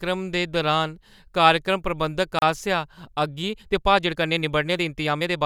दे दुरान कार्यक्रम प्रबंधकै आसेआ अग्गी ते भाजड़ा कन्नै निब्बड़ने दे इंतजामें दे